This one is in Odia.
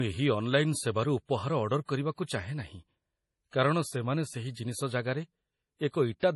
ଏହି ଅନ୍‌ଲାଇନ୍‌‌ ସେବାରୁ ଉପହାର ଅର୍ଡର୍ କରିବାକୁ ଚାହେଁ ନାହିଁ କାରଣ ସେମାନେ ସେହି ଜିନିଷ ଜାଗାରେ ଏକ ଇଟା